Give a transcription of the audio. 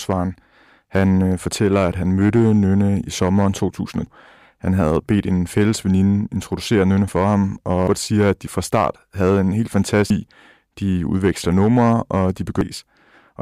forsvaren. Han øh, fortæller, at han mødte Nynne i sommeren 2020. Han havde bedt en fælles veninde introducere Nynne for ham, og Robert siger, at de fra start havde en helt fantastisk kemi. De udveksler numre, og de begynder ses. Og